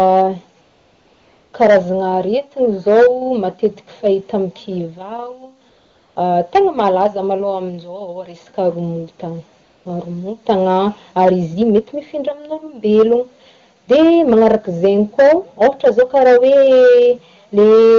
Karazany aretigny zao matetiky hita amin'ny kivà, ny tegna malaza maloha amin'izao dia ny haromontana an, ary izy igny mety mifindra amin'ny olombelogny, de manarak'izegny koa, ohatra zao karaha hoe le- le